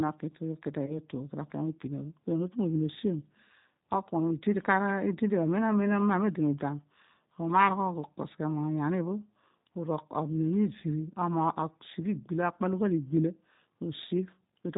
oki te bher arooy otu otubho bher arooy otu otu bho kedio ntotu mobhin osiom kedio n totu mobhin osiom po seghe mo onyani omin iziri, osigh aar olo ughol igbila, osigh kedio to